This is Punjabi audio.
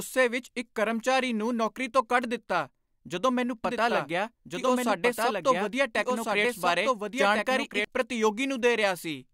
ਗੁੱਸੇ ਵਿੱਚ ਇੱਕ ਕਰਮਚਾਰੀ ਨੂੰ ਨੌਕਰੀ ਤੋਂ ਕੱਢ ਦਿੱਤਾ ਜਦੋਂ ਮੈਨੂੰ ਪਤਾ ਲੱਗਿਆ ਕਿ ਉਹ ਸਾਡੇ ਸਭ ਤੋਂ ਵਧੀਆ ਟੈਕਨੋਕਰੇਟਸ ਬਾਰੇ ਜਾਣਕਾਰੀ ਇੱਕ ਪ੍ਰਤੀਯੋਗੀ ਨੂੰ ਦੇ ਰਿਹਾ ਸੀ।